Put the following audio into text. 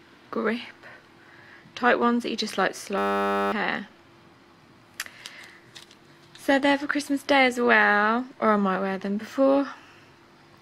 grip type ones that you just like slide hair. So they're for Christmas Day as well. Or I might wear them before.